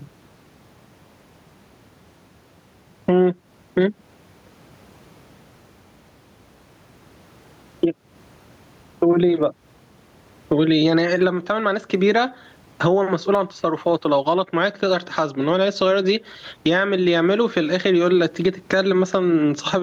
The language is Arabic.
مم. مم. تقولي بقى تقولي يعني لما بتتعامل مع ناس كبيرة هو مسؤول عن تصرفاته لو غلط معاك تقدر تحاسبه انما العيال الصغيرة دي يعمل اللي يعمله في الآخر يقول لك تيجي تتكلم مثلا صاحب